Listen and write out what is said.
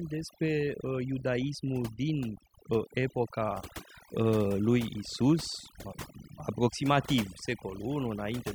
despre uh, iudaismul din uh, epoca uh, lui Isus, aproximativ secolul 1 înainte